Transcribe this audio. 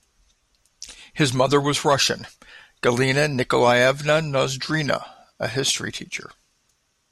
His mother was Russian, Galina Nikolaevna Nozdrina, a history teacher.